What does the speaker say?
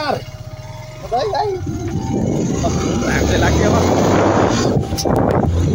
हामीले लाग्यो